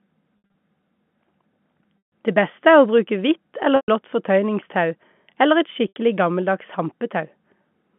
Det beste er å bruke hvitt eller blått fortøyningstau eller et skikkelig gammeldags hampetau.